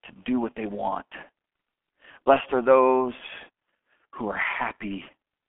to do what they want. Blessed are those who are happy.